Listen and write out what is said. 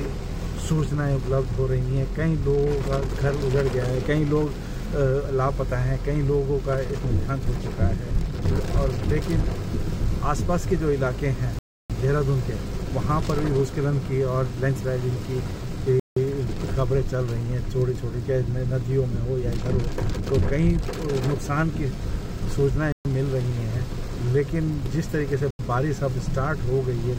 सूचनाएं उपलब्ध हो रही हैं कई लोगों का घर उजड़ गया है कई लोग लापता हैं कई लोगों का ध्यान हो चुका है और लेकिन आसपास के जो इलाके हैं देहरादून के वहाँ पर भी भूस्खलन की और लैंड स्लाइडिंग की खबरें चल रही हैं छोटी छोटी चाहे नदियों में हो या इधर हो तो कई नुकसान की सूचनाएं मिल रही हैं लेकिन जिस तरीके से बारिश अब स्टार्ट हो गई है